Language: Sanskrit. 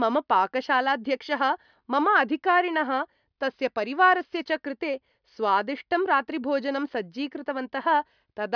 मम पाकशालाध्यक्षः मम अधिकारिणः तस्य परिवारस्य च कृते स्वादिष्टं रात्रिभोजनं सज्जीकृतवन्तः तदा